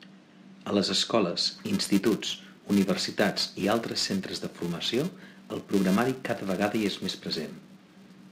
A les escoles, instituts, universitats i altres centres de formació el programari cada vegada hi és més present.